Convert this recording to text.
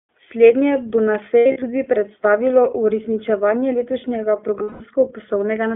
Slednje bo na seji tudi predstavilo uresničevanje letošnjega programsko poslovnega